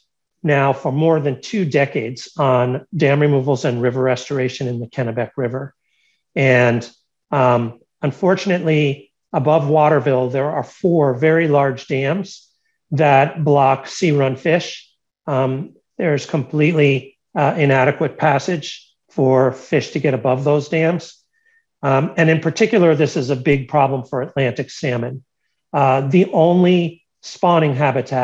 now for more than two decades on dam removals and river restoration in the Kennebec River. And um, Unfortunately, above Waterville, there are four very large dams that block sea run fish. Um, there's completely uh, inadequate passage for fish to get above those dams. Um, and in particular, this is a big problem for Atlantic salmon. Uh, the only spawning habitat,